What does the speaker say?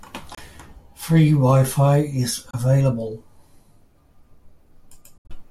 Free wi-fi is available.